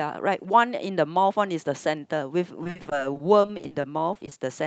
ya right one in the mouth one is the center with with uh worm in the mouth is the